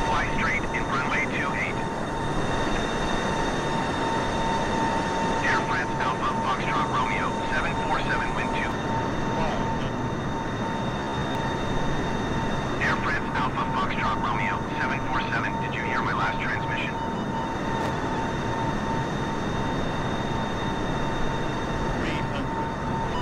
Foxtrot Romeo, 747, did you hear my last transmission?